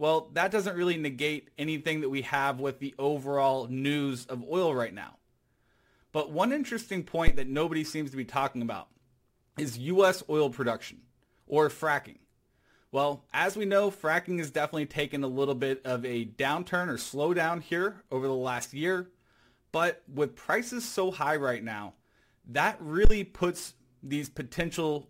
well, that doesn't really negate anything that we have with the overall news of oil right now. But one interesting point that nobody seems to be talking about is U.S. oil production or fracking. Well, as we know, fracking has definitely taken a little bit of a downturn or slowdown here over the last year. But with prices so high right now, that really puts these potential